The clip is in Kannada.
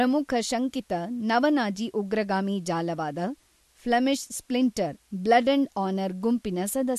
ಪ್ರಮುಖ ಶಂಕಿತ ನವ-ನಾಜಿ ಉಗ್ರಗಾಮಿ ಜಾಲವಾದ Flemish splinter blood and honour ಗುಂಪಿನ ಸದಸ್ಯ.